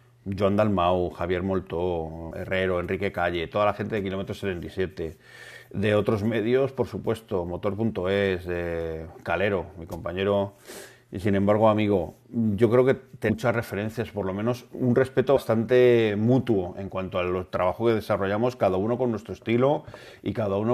John Dalmau, Javier Molto, Herrero, Enrique Calle, toda la gente de Kilómetro 77. De otros medios, por supuesto, motor.es, Calero, mi compañero y sin embargo, amigo, yo creo que tenemos muchas referencias, por lo menos un respeto bastante mutuo en cuanto al trabajo que desarrollamos, cada uno con nuestro estilo y cada uno